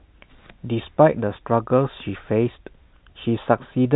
despite the struggles she faced she succeeded